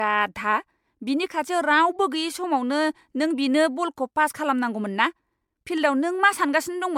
गाधा। बिनि खाथियाव रावबो गैयै समावनो नों बिनो बलखौ पास खालामनांगौमोनना। फिल्दआव नों मा सान्गासिनो दंमोन?